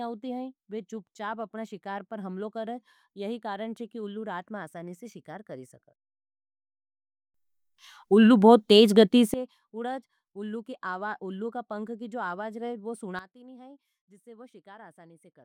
आउति, वे चुपचाप अपना शिकार पर हमलों करें यही कारण छे कि उल्लू रात में आसानी से शिकार करी सके। उल्लू बहुत तेज गती से उड़ज उल्लू का पंख की आवाज नहीं सुनाती है जिससे वो शिकार आसानी से